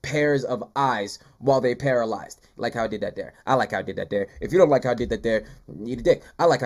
pairs of eyes while they paralyzed. Like how I did that there. I like how I did that there. If you don't like how I did that there, eat a dick. I like how